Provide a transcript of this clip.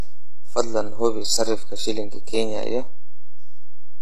fadlan hubi sarifka shilinka kenya iyo euro